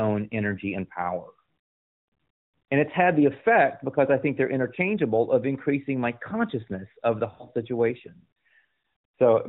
own energy and power. And it's had the effect, because I think they're interchangeable, of increasing my consciousness of the whole situation. So